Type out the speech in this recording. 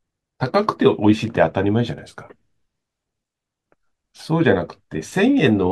高くて美味しいって当たり前じゃないですか。そうじゃなくて、1000円の